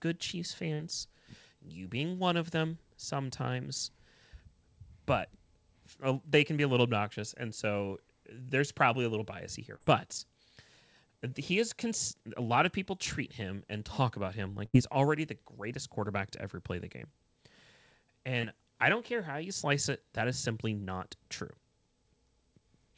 good Chiefs fans you being one of them sometimes. But they can be a little obnoxious, and so there's probably a little biasy here. But he is cons- a lot of people treat him and talk about him like he's already the greatest quarterback to ever play the game. And I don't care how you slice it, that is simply not true.